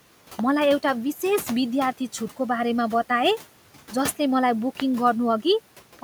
मलाई एउटा विशेष विद्यार्थी छुटको बारेमा बताए जसले मलाई बुकिङ गर्नु अघि